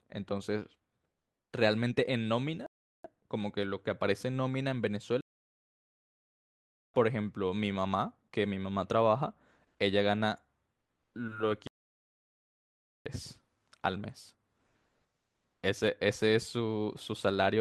Entonces, realmente en nómina, como que lo que aparece en nómina en Venezuela, por ejemplo, mi mamá, que mi mamá trabaja, ella gana lo dólares al mes. Ese, ese es su, su salario